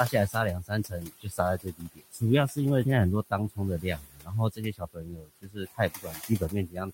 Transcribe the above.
下来杀两三成，就杀在最低点。主要是因为现在很多当冲的量嘛，然后这些小朋友就是他也不管基本面怎样，只